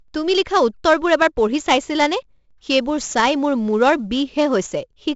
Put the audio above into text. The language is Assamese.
তুমি লিখা উত্তৰবোৰ এবাৰ পঢ়ি চাইছিলানে? সেইবোৰ চাই মোৰ মূৰৰ বিষহে হৈছে